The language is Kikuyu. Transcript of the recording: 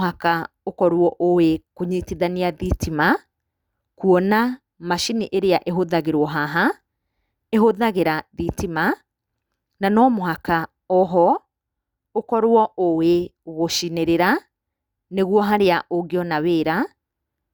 mũhaka ũkorwo ũĩ kũnyitithania thitima, kuona macini ĩrĩa ĩhũthagĩrwo haha, ĩhũthagĩra thitima na no mũhaka o ho, ũkorwo ũĩ gũcinĩrĩra, nĩguo harĩa ũngĩona wĩra,